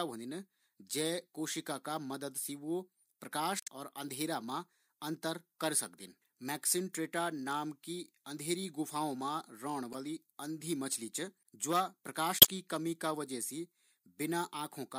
होदिन जु उन्ते प्रकाश और अंधेरा मा फर्क कन्न मा मदद